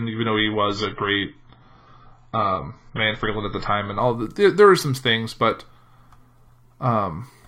even though he was a great um, man, Franklin at the time, and all the, there, there were some things, but um,